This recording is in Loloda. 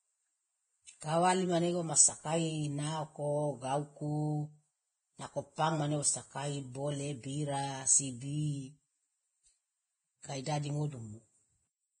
kawali manege womassakai naoko gauku nako pang mane wossakai bole bira sibi kaidadi ngodumu.